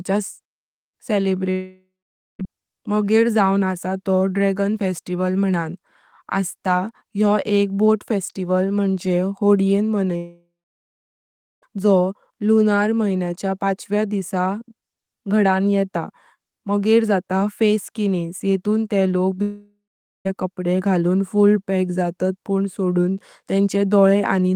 सेलेब्रेट मगर जाऊं आसा तो ड्रॅगन फेस्टिवल मानां आसा। ये एक बोट फेस्टिवल म्हणजे होड्येनं मानतात जो लुनार महिन्यान पाचव्या दिसा घडणं येता। "फेस-किनीज़": येतू ते लोक कपडे घालून फुल पैक जातात पण सोडून तेंकचे डोळे आणि